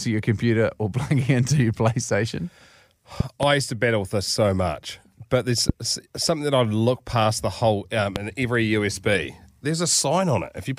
your computer or plugging into your PlayStation. I used to battle with this so much, but there's something that I'd look past the whole um, and every USB there's a sign on it. If you